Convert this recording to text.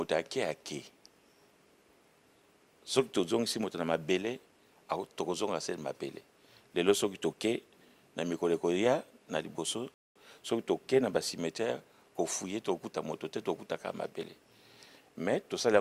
moto ake ake soki tozongisi moto na mabele tokozonga se mabele lelo soki toke na mikolo ekoya na liboso soki tokei na bacimetiare kofuye tokuta moto te tokutaka mabele me tosala